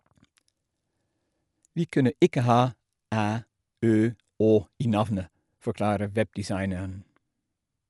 - Vi kunne ikke ha æ, ø, å i navnet, forklarer webdesigneren.